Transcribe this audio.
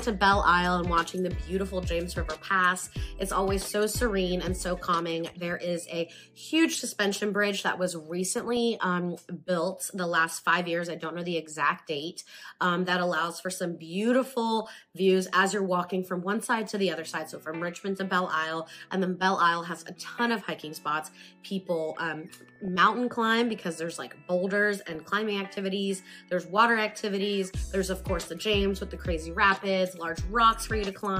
to Belle Isle and watching the beautiful James River Pass. It's always so serene and so calming. There is a huge suspension bridge that was recently um, built the last five years. I don't know the exact date. Um, that allows for some beautiful views as you're walking from one side to the other side. So from Richmond to Belle Isle. And then Belle Isle has a ton of hiking spots. People um, mountain climb because there's like boulders and climbing activities. There's water activities activities. There's, of course, the James with the crazy rapids, large rocks for you to